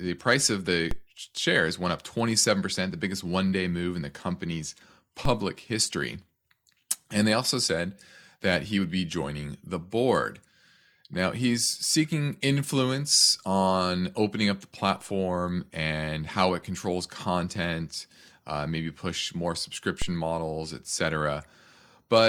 the price of the shares went up 27%, the biggest one day move in the company's public history. And they also said that he would be joining the board. Now he's seeking influence on opening up the platform and how it controls content, uh, maybe push more subscription models, etc.